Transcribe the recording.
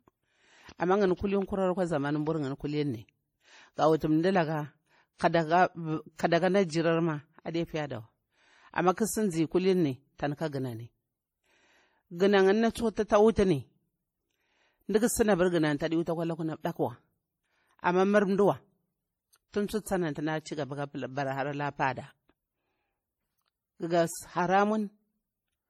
Amah ngawi kulilurr akwa zamau ngani ga wuti nɗulaka kadaka na jirar mah aɗi afiya dawa amah ƙusi nzi kuluni tanka ganani. Gana ngani tita wutuni nɗikusida abar ganani tadi wuti akwa laku na ɓɗakuwa, amah mar nduwa. Tin tsutsini ɗah cigaba kah bara hala pada gusi hara mun,